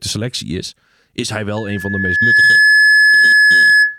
de selectie is, is hij wel een van de meest nuttige. Ja.